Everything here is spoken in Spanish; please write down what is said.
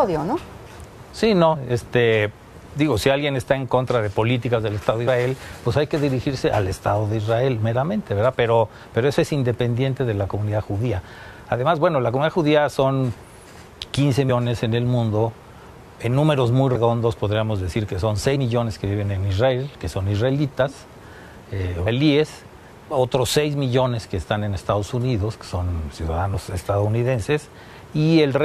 odio, ¿no? Sí, no, este digo, si alguien está en contra de políticas del Estado de Israel, pues hay que dirigirse al Estado de Israel meramente, ¿verdad? Pero, pero eso es independiente de la comunidad judía. Además, bueno, la comunidad judía son 15 millones en el mundo, en números muy redondos podríamos decir que son 6 millones que viven en Israel, que son israelitas eh, o israelíes, otros 6 millones que están en Estados Unidos, que son ciudadanos estadounidenses, y el